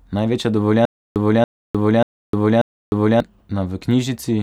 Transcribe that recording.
Največja dovoljena navedena v knjižici